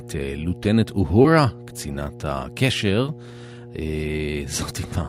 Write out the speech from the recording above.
את לוטנט אוהורה, קצינת הקשר, זאת עם